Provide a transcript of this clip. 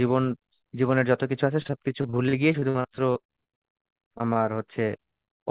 জীবন জীবনের যত কিছু আছে সবকিছু ভুলে গিয়ে শুধুমাত্র আমার হচ্ছে